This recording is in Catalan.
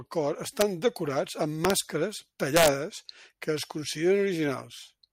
cor estan decorats amb mascares tallades que es consideren originals.